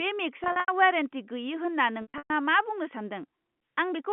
बे मिक्सारा वारेन्टि गैयै होन्ना नोंथाङा मा बुंनो सान्दों? आं बेखौ